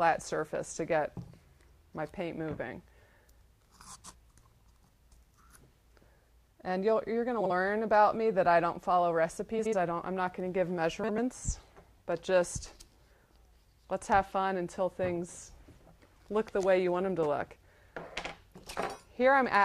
flat surface to get my paint moving. And you are going to learn about me that I don't follow recipes. I don't, I'm not going to give measurements, but just let's have fun until things look the way you want them to look. Here I'm